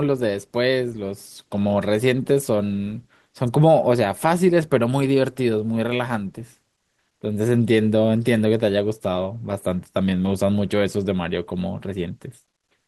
los de después, los como recientes, son, son como, o sea, fáciles, pero muy divertidos, muy relajantes. Entonces entiendo, entiendo que te haya gustado bastante. También me gustan mucho esos de Mario como recientes.